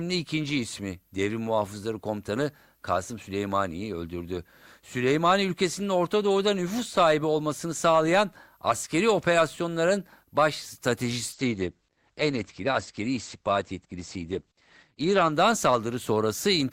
ikinci ismi Devrim Muhafızları Komutanı Kasım Süleymani'yi öldürdü. Süleymani ülkesinin Orta Doğu'da nüfus sahibi olmasını sağlayan askeri operasyonların baş stratejistiydi. En etkili askeri istihbarat yetkilisiydi. İran'dan saldırı sonrası